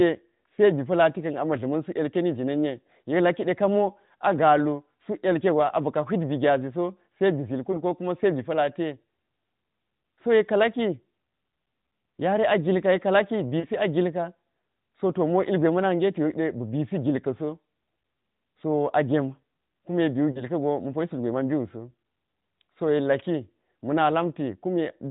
de se bi pa̱lati ka̱n ama̱ dla̱ma̱n suk yilkeni jina̱n ye, yek laki ɗe ka mo a galu suk yilke gwa a bi ka hwid bi gyazi so se bi zil kul ko kume bi pa̱lati ye, so yekka laki yare a gilka kekka laki bisi a gilka a̱ so, to mo ilgwe ma̱na ngeti go bi bisi gilka̱ so, so a gem kume biwu gilka̱ go ma̱po yis ilgwe ma mbiwuso, so yek laki kume